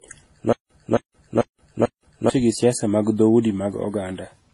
Loch gi siasa mag dhoudi mag oganda.